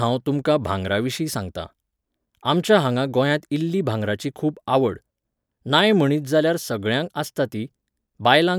हांव तुमकां भांगराविशीं सांगतां. आमच्या हांगा गोंयांत इल्ली भांगराची खूब आवड. नाय म्हणीत जाल्यार सगळ्यांक आसता ती, बायलांक